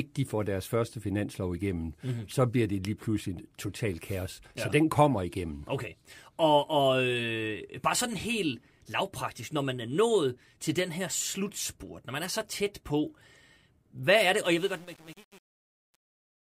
ikke de får deres første finanslov igennem, mm-hmm. så bliver det lige pludselig total kaos. Ja. Så den kommer igennem. Okay. Og, og øh, bare sådan helt lavpraktisk, når man er nået til den her slutspurt, når man er så tæt på, hvad er det? Og jeg ved godt, man, man kan ikke blive, du, du kan ikke sådan nødvendigvis